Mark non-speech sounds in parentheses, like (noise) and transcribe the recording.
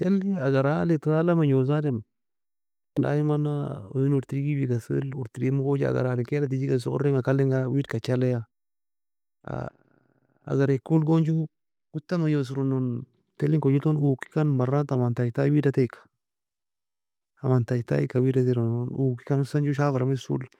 تل e agar عالي tola menjosa adem daymana owen urtiga ewgikesol, urteriy mogoja agar alien keela teagei keson, oriena kalenga weadkachaleia (hesitation) agar ekol gon joe kota menjosa ironon tellin kochi elton ooki kan marratta aman taie taie weada ten eka, aman taie taie eka weada ter ookikan, hosan joe shafra mesol